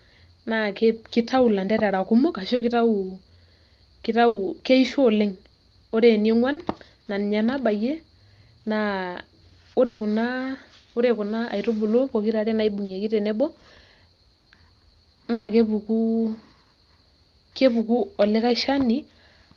naa kitayu ilanterera kumok ashu kitau , kaitau, keisho oleng . Ore eniongwan naa ore kuna ,ore kuna aitubulu pookirare naibungieki tenebo kepuku ,kepuku olikae shani